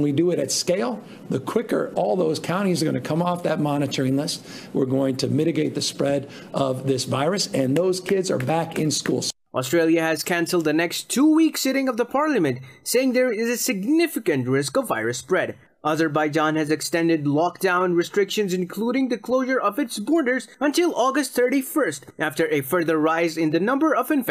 we do it at scale, the quicker all those counties are going to come off that monitoring list. We're going to mitigate the spread of this virus, and those kids are back in school. Australia has cancelled the next two week sitting of the parliament, saying there is a significant risk of virus spread. Azerbaijan has extended lockdown restrictions, including the closure of its borders, until August 31st after a further rise in the number of